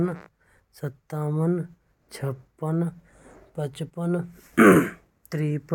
सत्तावन, छप्पन, पचपन, तिरपन,